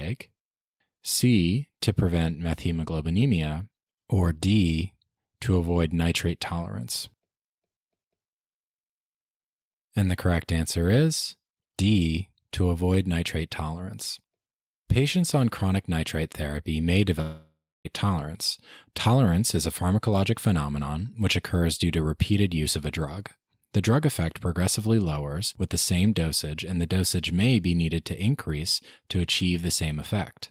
headache, C, to prevent methemoglobinemia, or D, to avoid nitrate tolerance. And the correct answer is D, to avoid nitrate tolerance. Patients on chronic nitrate therapy may develop tolerance. Tolerance is a pharmacologic phenomenon which occurs due to repeated use of a drug. The drug effect progressively lowers with the same dosage, and the dosage may be needed to increase to achieve the same effect.